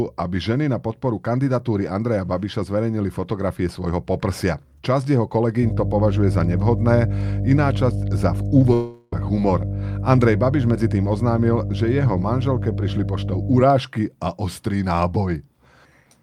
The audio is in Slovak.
aby ženy na podporu kandidatúry Andreja Babiša zverejnili fotografie svojho poprsia. Časť jeho kolegyň to považuje za nevhodné, iná časť za v úvodzovkách humor. Andrej Babiš medzi tým oznámil, že jeho manželke prišli poštou urážky a ostrý náboj.